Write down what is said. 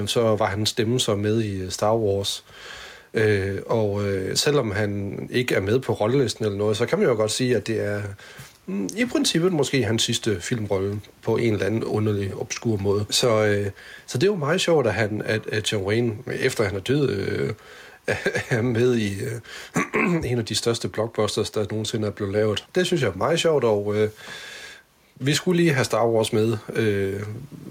jamen, så var hans stemme så med i øh, Star Wars. Øh, og øh, selvom han ikke er med på rollelisten eller noget, så kan man jo godt sige, at det er Mm, i princippet måske hans sidste filmrolle på en eller anden underlig, obskur måde. Så, øh, så det er jo meget sjovt, at, han, at, at John Wayne, efter han er død, øh, er med i øh, en af de største blockbusters, der nogensinde er blevet lavet. Det synes jeg er meget sjovt, og øh, vi skulle lige have Star Wars med øh,